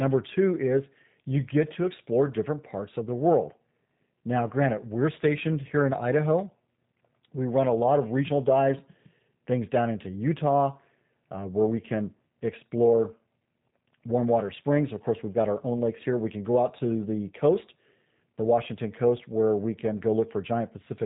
number two is you get to explore different parts of the world. Now, granted, we're stationed here in Idaho. We run a lot of regional dives, things down into Utah, uh, where we can explore warm water springs. Of course, we've got our own lakes here. We can go out to the coast, the Washington coast, where we can go look for giant Pacific